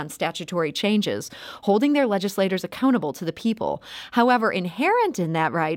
on statutory changes. Holding their legislators accountable to the people. However, inherent in that right